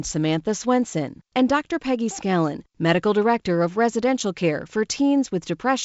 Samantha Swenson, and Dr. Peggy Scallon, Medical Director of Residential Care for Teens with Depression